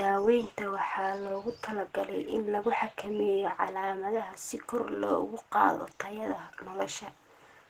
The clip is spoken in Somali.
Daaweynta waxaa loogu talagalay in lagu xakameeyo calaamadaha si kor loogu qaado tayada nolosha.